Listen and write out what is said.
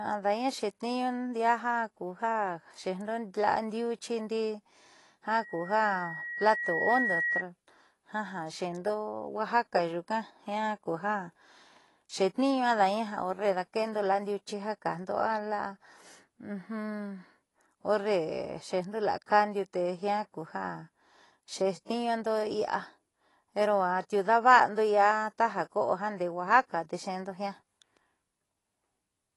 ada'aña xe'etniiñuu ndiaa ja kuja xeendo la'a ndiuxi dii ja ku ja plato hondo ja xeendo oaxacaa nyuuka jiaa ku ja xeetniiñuu ada'ana horre daakeendo la'a ndiuxi ja ka'ando a la'a horre xeendo la'a kandiu te jiaa ku ja xeetniindo iia pero atiudaava'ando taja ko'o jiaa ndee oaxaca xeendo jiaa.